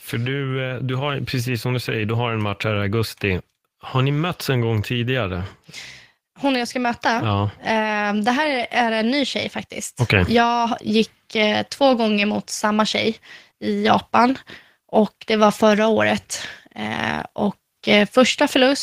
För du, eh, du har, precis som du säger, du har en match här i augusti. Har ni mötts en gång tidigare? Hon och jag ska möta? Ja. Eh, det här är en ny tjej faktiskt. Okay. Jag gick eh, två gånger mot samma tjej i Japan och det var förra året. Eh, och Eh, första förlust